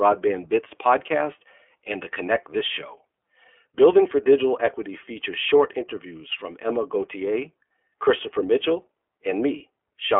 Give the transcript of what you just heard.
Broadband Bits podcast and the Connect This show. Building for Digital Equity features short interviews from Emma Gauthier, Christopher Mitchell, and me, Sean